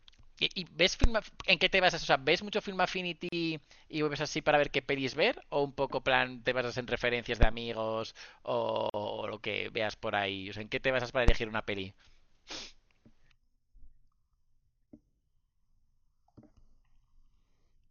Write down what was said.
¿Y, y ves film, en qué te vas a, o sea, ves mucho Film Affinity y vuelves así para ver qué pedís ver? ¿O un poco plan te basas en referencias de amigos o, o lo que veas por ahí? O sea, ¿en qué te basas para elegir una peli?